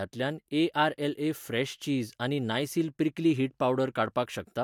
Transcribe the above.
कार्टांतल्यान A. RLA fresh cheese आनी Nycil prickly heat powder काडपाक शकता?